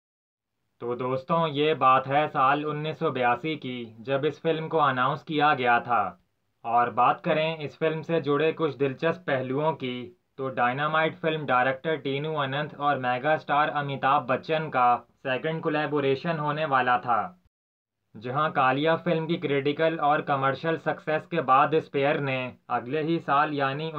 तो दोस्तों ये बात है साल 1982 की जब इस फिल्म को अनाउंस किया गया था और बात करें इस फिल्म से जुड़े कुछ दिलचस्प पहलुओं की तो dynamite film director Tinu Anand और मेगा स्टार अमिताभ बच्चन का सेकंड कोलेबोरेशन होने वाला था जहां कालिया फिल्म की क्रिटिकल और कमर्शियल सक्सेस के बाद स्पेयर ने अगले ही साल यानी